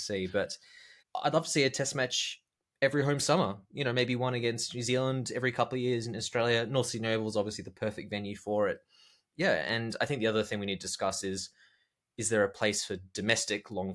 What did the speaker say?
see. But I'd love to see a test match every home summer. You know, maybe one against New Zealand every couple of years in Australia. North Sydney Oval is obviously the perfect venue for it. Yeah, and I think the other thing we need to discuss is is there a place for domestic long